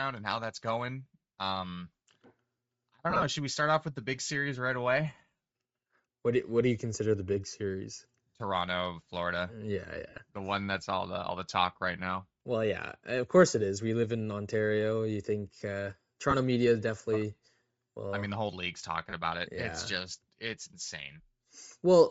round and how that's going. Um, I don't know. Should we start off with the big series right away? What do, what do you consider the big series? Toronto, Florida. Uh, yeah, yeah. The one that's all the all the talk right now. Well, yeah, uh, of course it is. We live in Ontario. You think uh, Toronto media definitely? Well, I mean, the whole league's talking about it. Yeah. It's just it's insane. Well,